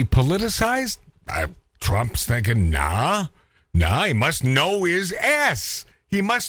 politicized? I, Trump's thinking, nah, nah. He must know his ass. He must